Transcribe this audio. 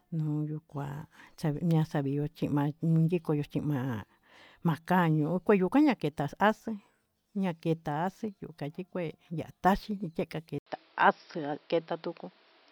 nuyuu kuá, xa nachavió xima'a ñii ñikoyo xima'a makañuu kañu ñakueta xa'a xaxe naketaxe yuu kaí kué ya'á taxhi nikaketa axii ti naketa tuyuu,